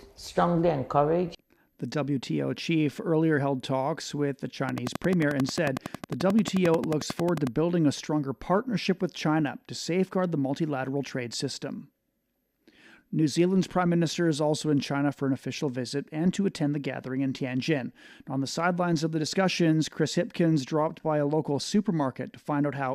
strongly encourage the WTO chief earlier held talks with the Chinese premier and said the WTO looks forward to building a stronger partnership with China to safeguard the multilateral trade system. New Zealand's Prime Minister is also in China for an official visit and to attend the gathering in Tianjin. On the sidelines of the discussions, Chris Hipkins dropped by a local supermarket to find out how